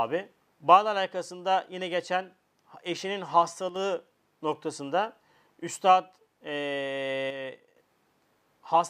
abi. Bağın alakasında yine geçen eşinin hastalığı noktasında Üstad e,